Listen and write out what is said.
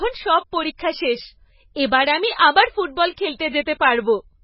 সব পরীক্ষা শেষ, এবার আমি আবার ফুটবল খেলতে যেতে পারবো।